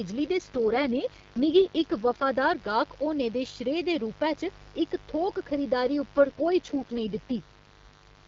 बिजली दे स्टोरै ने मिगी इक वफादार गाह्क होने दे श्रेऽ दे रूपै च थोक खरीदारी उप्पर कोई छूट नेईं दित्ती।